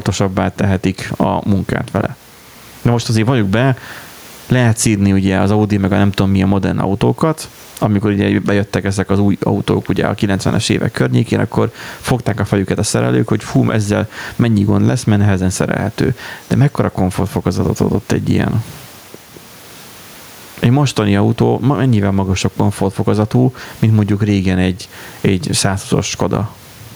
komfortosabbá tehetik a munkát vele. De most azért vagyok be, lehet szídni ugye az Audi meg a nem tudom milyen modern autókat, amikor ugye bejöttek ezek az új autók ugye a 90-es évek környékén, akkor fogták a fejüket a szerelők, hogy fú, ezzel mennyi gond lesz, mert nehezen szerelhető. De mekkora komfortfokozatot adott egy ilyen? Egy mostani autó mennyivel magasabb komfortfokozatú, mint mondjuk régen egy, egy 120-as Skoda.